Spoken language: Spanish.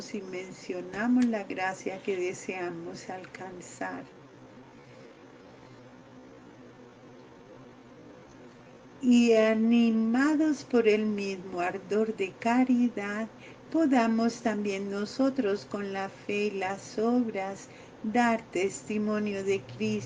y mencionamos la gracia que deseamos alcanzar. Y animados por el mismo ardor de caridad, podamos también nosotros con la fe y las obras dar testimonio de Cristo